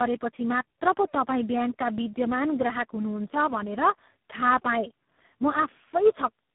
गरेपछि मात्र पो तपाईँ ब्याङ्कका विद्यमान ग्राहक हुनुहुन्छ भनेर थाहा पाएँ। म आफै छक्क